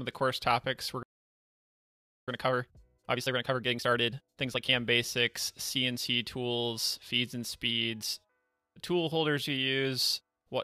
of the course topics we're going to cover. Obviously, we're going to cover getting started, things like CAM basics, CNC tools, feeds and speeds, tool holders you use, what